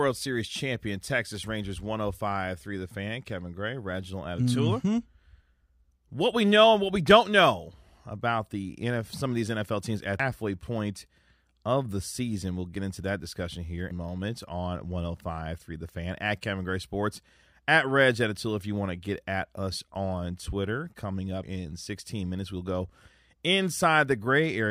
World Series champion Texas Rangers 105 3 the fan, Kevin Gray, Reginald Atatula. Mm-hmm. What we know and what we don't know about the NF, some of these NFL teams at halfway point of the season. We'll get into that discussion here moment on 105 3 the fan at Kevin Gray Sports. At Reg Atatula, if you want to get at us on Twitter. Coming up in 16 minutes, we'll go inside the gray area,